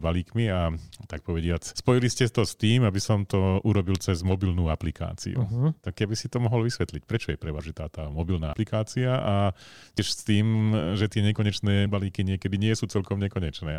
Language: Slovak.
balíkmi a tak povediac, spojili ste to s tým, aby som to urobil cez mobilnú aplikáciu. Uh-huh. Tak ja by si to mohol vysvetliť, prečo je pre vás dôležitá tá mobilná aplikácia a tiež s tým, že tie nekonečné balíky niekedy nie sú celkom nekonečné,